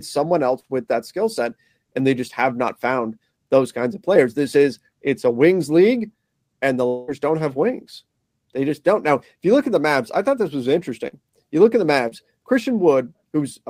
someone else with that skill set, and they just have not found those kinds of players. This is it's a wings league, and the Lakers don't have wings. They just don't. Now, if you look at the Mavs, I thought this was interesting. You look at the Mavs, Christian Wood, who's